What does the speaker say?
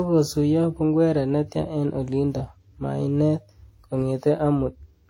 Kogosuiyo pungweret netya eng olindo mainet kongete amut